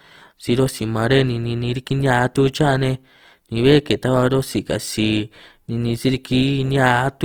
si rosi mare ni ni ni ni riki nihia atu cha nej, ni bé ke ta ba rosi katsi ninin si riki nihia atu